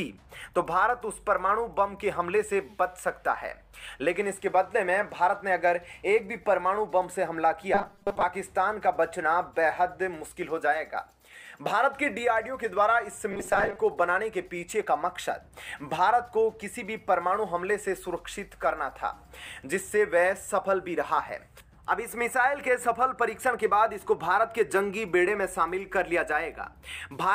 की तो भारत उस परमाणु बम के हमले से बच सकता है लेकिन इसके बदले में भारत ने अगर एक भी परमाणु बम से हमला किया तो पाकिस्तान का बचना बेहद मुश्किल हो जाएगा भारत के डीआरडीओ के द्वारा इस मिसाइल को बनाने के पीछे का मकसद भारत को किसी भी परमाणु हमले से सुरक्षित करना था जिससे वह सफल भी रहा है अब इस मिसाइल के सफल परीक्षण के बाद इसको भारत के जंगी बेड़े में शामिल कर लिया जाएगा